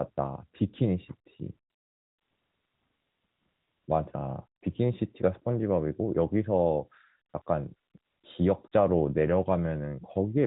맞다. 비키니 시티. 맞아. 비키니 시티가 스폰지밥이고, 여기서 약간 기역자로 내려가면은 거기에